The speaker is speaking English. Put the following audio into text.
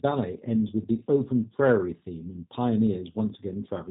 ballet ends with the 'open prairie' theme and pioneers once again travelling